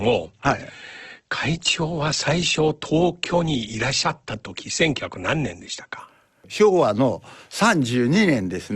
も、はい、会長は最初東京にいらっしゃった時1900何年でしたか昭和の32年です